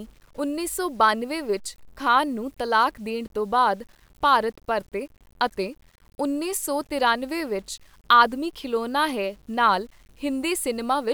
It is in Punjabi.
ਉੱਨੀ ਸੌ ਬਾਨਵੇਂ ਵਿੱਚ ਖਾਨ ਨੂੰ ਤਲਾਕ ਦੇਣ ਤੋਂ ਬਾਅਦ ਭਾਰਤ ਪਰਤੇ ਅਤੇ ਉੱਨੀ ਸੌ ਤਰਿਅਨਵੇਂ ਵਿੱਚ 'ਆਦਮੀ ਖ਼ਿਲੋਨਾ ਹੈ' ਨਾਲ ਹਿੰਦੀ ਸਿਨੇਮਾ ਵਿੱਚ